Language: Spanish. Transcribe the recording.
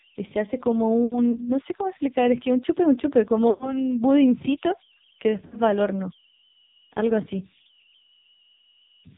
y se hace como un, no sé cómo explicar, es que un chupe, un chupe, como un budincito que después va al horno, algo así.